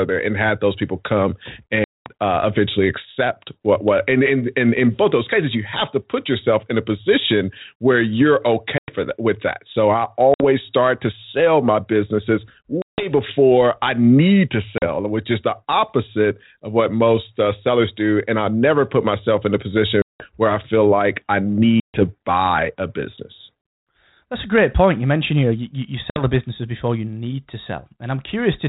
And had those people come and uh, eventually accept what what and in and, in both those cases, you have to put yourself in a position where you're okay for that with that. So I always start to sell my businesses way before I need to sell, which is the opposite of what most uh, sellers do. And I never put myself in a position where I feel like I need to buy a business. That's a great point. You mentioned you, you, you sell the businesses before you need to sell, and I'm curious to